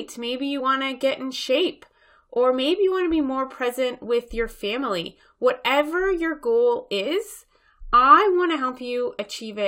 Maybe you want to get in shape. Or maybe you want to be more present with your family. Whatever your goal is, I want to help you achieve